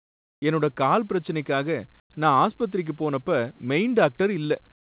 என்னோட கால் பிரச்சினைக்காக நான் ஆஸ்பத்திரிக்கு போனப்ப மெயின் டாக்டர் இல்ல,